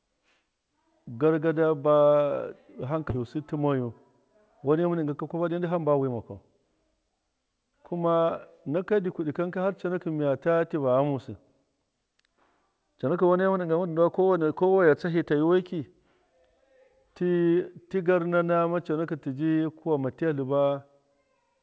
gargada baa hankali tiusttimaryu wana munt digaka kwafa hamba wi makwaa kuma naka dikwidi kanka har coonakt miyata tiiva ghamust coonaki want munt diga mumun duduwa ka waiya esahi yawaiki tilitii garna nama har coonakt tiiji kuwa ma tiiyatli boa